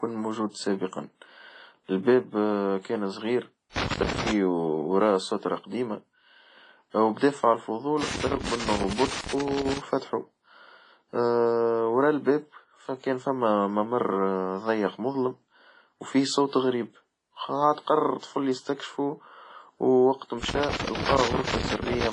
موجود سابقًا الباب كان صغير مختفي وراء سترة قديمة وبدافع الفضول اقترب منه ببطئ وفتحه، ورا الباب فكان ثما ممر ضيق مظلم وفي صوت غريب هاد قرر الطفل يستكشفه ووقت مشاء لقاه غرفة سرية